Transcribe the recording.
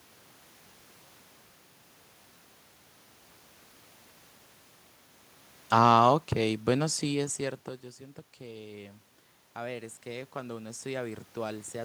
Ah, ok. Bueno, sí, es cierto. Yo siento que, a ver, es que cuando uno estudia virtual se